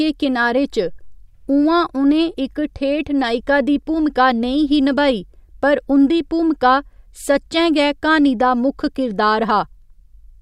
के किनारे च, उ'आं उ'नें इक ठेठ नायका दी भूमका नेईं ही नभाई, पर उं'दी भूमका सच्चैं गै क्हानी दा मुक्ख करदार हा।